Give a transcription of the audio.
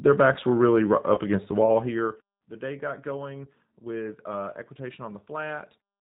their backs were really up against the wall here, the day got going with uh, equitation on the flat.